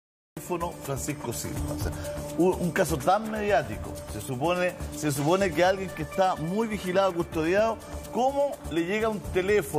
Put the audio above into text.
teléfono Francisco Silva? un, caso tan mediático. Se supone, se supone que alguien que está muy vigilado, custodiado, ¿cómo le llega un teléfono?